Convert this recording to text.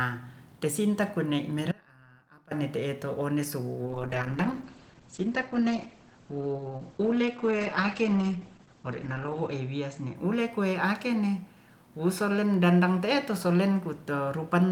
tesinta kune wera apane te e to one suwo dandang sinta kune ule ku kue akene ore na lowo wias ne ule kwe ake ne wuselen dandang tee so lengkuto ruoanta